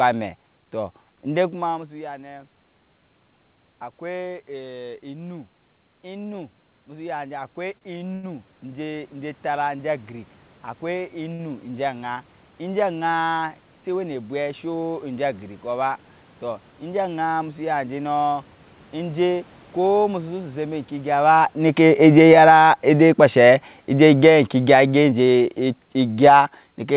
amɛ to ende kuma musu ya ne akwai eeee enu innu musu ya nje akwai iinnu nje etara enje agerek akwai innu enjeaŋa enje aŋaa se we nu aŋaa musu ya enje nɔɔ enje ko musu si sese embe eŋke egya ba neke eje eyara eje kpaa ensheɛ eje gyep eŋke egya egeu enje egya neke efwa